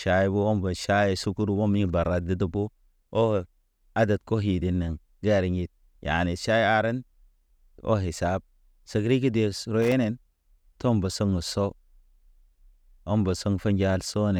ʃaybo ɔm be ʃay sukuru ɔm ḭ bara de debo. O aded ko iden neŋ jare ɲet, yane ʃay aran, o esab, seg rigi de sərɔyenen, tɔmbɔ sɔŋgɔ sɔ. Ɔmbɔ sɔŋ finjal sɔ ne